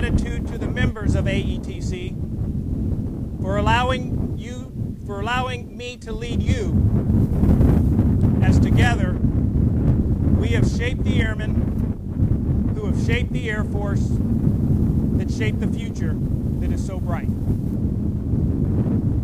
gratitude to the members of AETC for allowing you, for allowing me to lead you as together we have shaped the airmen who have shaped the Air Force that shaped the future that is so bright.